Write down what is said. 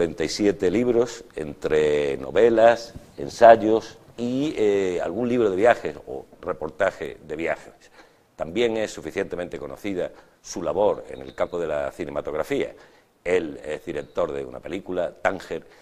47 libros, entre novelas, ensayos y eh, algún libro de viajes o reportaje de viajes. También es suficientemente conocida su labor en el campo de la cinematografía. Él es director de una película, Tánger,